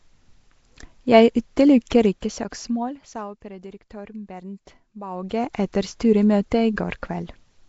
Jeg utelukker ikke søksmål , sa operadirektør Bernt Bauge etter styremøtet i går kveld.